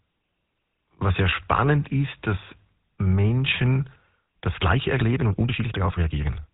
was ja spannend ist, dass Menschen das Gleiche erleben und unterschiedlich darauf reagieren.